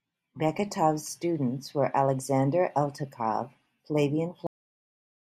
Beketov's students were Alexander Eltekov, Flavian